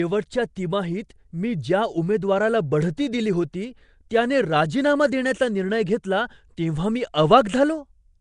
शेवटच्या तिमाहीत मी ज्या उमेदवाराला बढती दिली होती, त्याने राजीनामा देण्याचा निर्णय घेतला तेव्हा मी अवाक झालो.